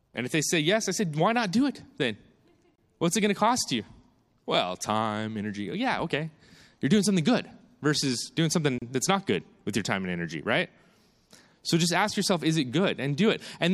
And if they say yes, I said, why not do it then? What's it going to cost you? Well, time, energy. Oh, yeah, okay. You're doing something good versus doing something that's not good with your time and energy, right? So just ask yourself, is it good? And do it. And